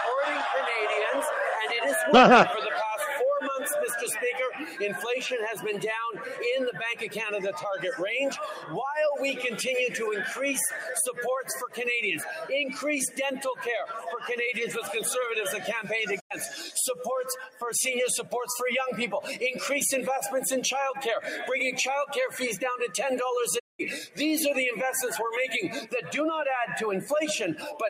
supporting Canadians, and it is working Speaker, inflation has been down in the Bank of Canada target range while we continue to increase supports for Canadians, increase dental care for Canadians with conservatives that campaigned against, supports for senior supports for young people, increased investments in childcare, bringing childcare fees down to $10 a day. These are the investments we're making that do not add to inflation, but